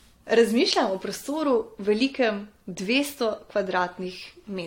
Razmišljam o prostoru, velikem dvesto kvadratnih